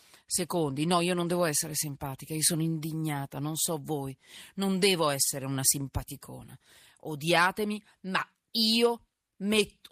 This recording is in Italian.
secondi. No, io non devo essere simpatica, io sono indignata, non so voi, non devo essere una simpaticona. Odiatemi, ma io metto